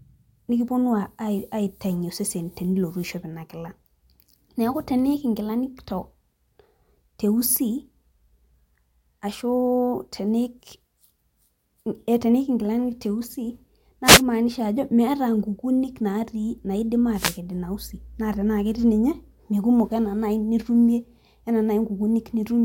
nikipuonu aapuonu sitaki osesen tenilotu aishop Ina Kila, neeku teniik nkilani teusi, ashu teniik inkilani teusi, naa kimaanisha ajo meeta nkukunik naidim aateked Ina usi. naa tenaa ketii ninye mikumok anaa initumie .anaa naaji nkukunik nitumie,